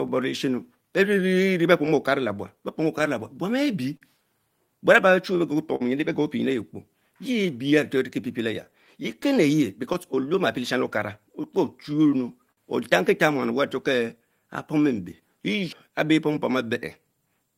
bebor le shehm berie vie ie beh pomu okara leh buan, lach pom. Oleana le-lbum, buan bada ben bee. byan aba beh Chu bekokie pienyin ehhe kpo the bie erce ene ki prepich Leya, ekenleyer belaule oleh ough oma pien leshani Okara kochumn Otamki tanh muran owes aree kich pomu mbe, yeah abeh pom pomebe